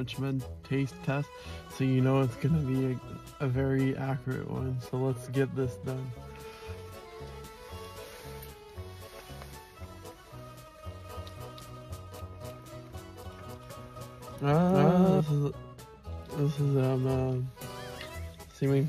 Frenchman taste test, so you know it's gonna be a, a very accurate one. So let's get this done. Ah, this is, this is, um, uh, seeming